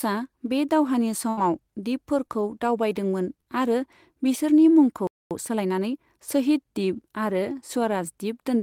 बे दावहानि समाव दिपफोरखौ दावबायदोंमोन आरो बिसोरनि मुंखौ सोलायनानै शहीद द्वीप आरो स्वराज द्वीप